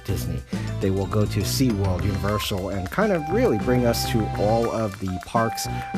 Disney. They will go to SeaWorld, Universal, and kind of really bring us to all of the parks